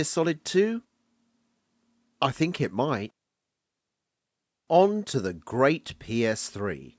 Solid 2? I think it might. On to the great PS3.